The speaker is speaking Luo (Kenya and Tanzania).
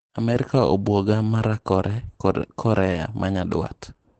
Amerka obuoga mar raakore kod Korea manyandwat.